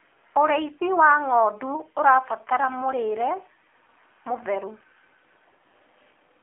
ũrĩithi wa ng'ondu ũrabatara mũrĩre mũtheru